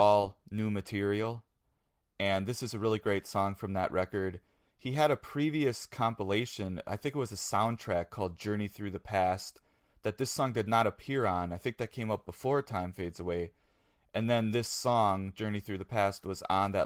all new material. And this is a really great song from that record. He had a previous compilation, I think it was a soundtrack called Journey Through the Past, that this song did not appear on. I think that came up before Time Fades Away. And then this song, Journey Through the Past, was on that